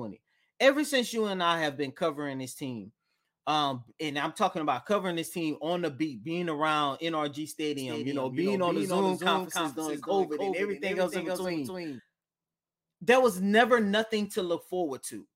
Ever since you and I have been covering this team, um, and I'm talking about covering this team on the beat, being around NRG Stadium, you know, being on the Zoom conferences during COVID and everything else in between. There was never nothing to look forward to.